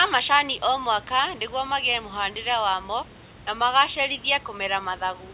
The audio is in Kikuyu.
macani o mwaka nĩguo maige mũhanĩre wamo na magacĩrithie kũmera mathangũ